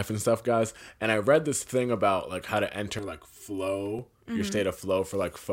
and stuff, guys. And I read this thing about like how to enter like flow, mm-hmm. your state of flow for like